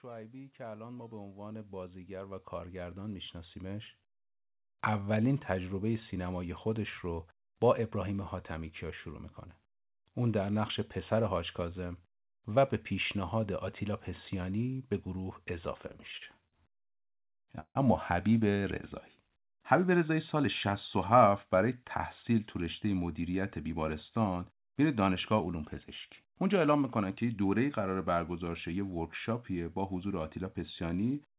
شعیبی که الان ما به عنوان بازیگر و کارگردان میشناسیمش اولین تجربه سینمایی خودش رو با ابراهیم حاتمی کیا شروع میکنه اون در نقش پسر هاشکازم و به پیشنهاد آتیلا پسیانی به گروه اضافه میشه اما حبیب رضایی حبیب رضایی سال 67 برای تحصیل تو رشته مدیریت بیمارستان میره دانشگاه علوم پزشکی اونجا اعلام میکنن که دوره قرار برگزار شه یه ورکشاپیه با حضور آتیلا پسیانی